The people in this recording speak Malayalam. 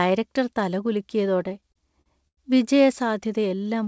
ഡയറക്റ്റര്‍ തല കുലുക്കിയതോടെ വിജയസാധ്യതയെല്ലാം